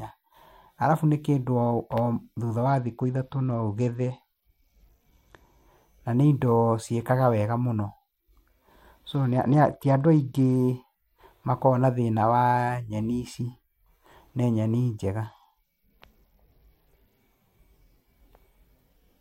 Arabu nĩ kĩndũ o thutha wa thikũ ithatũ no ũgethe. Na nĩ indo ciĩkaga wega mũno. So tiandũ aingĩ makoragwo na thĩna wa nyeni ici, nĩ nyeni njega.